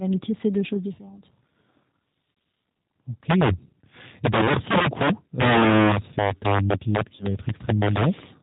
l'amitié, c'est deux choses différentes. Ok. Et eh bien, merci beaucoup. Euh, c'est un épisode qui va être extrêmement dense.